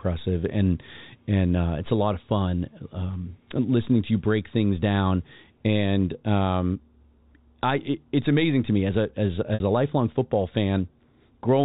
impressive, and and uh, it's a lot of fun um, listening to you break things down. And um, I, it, it's amazing to me as a as as a lifelong football fan, growing